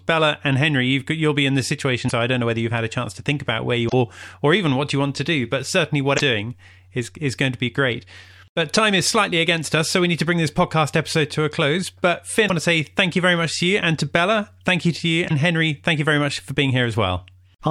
Bella and Henry, you've got, you'll be in this situation So I don't know whether you've had a chance to think about where you or, or even what you want to do. But certainly, whatever doing is, is going to be great. But time is slightly against us, so we need to bring this podcast episode to a close. But Finn, want to say thank you very much to you and to Bella. Thank you to you and Henry. Thank you very much for being here as well.